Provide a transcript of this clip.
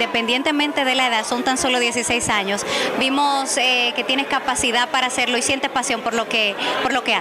independientemente de la edad, son tan solo 16 años, vimos eh, que tienes capacidad para hacerlo y sientes pasión por lo que, por lo que